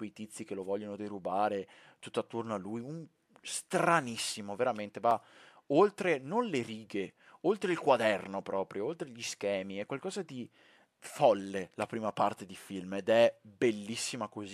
i tizi che lo vogliono derubare, tutto attorno a lui, un stranissimo, veramente va oltre non le righe, oltre il quaderno proprio, oltre gli schemi, è qualcosa di folle la prima parte di film ed è bellissima così